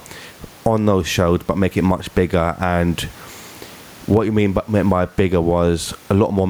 on those shows, but make it much bigger. And what you mean by, meant by bigger was a lot more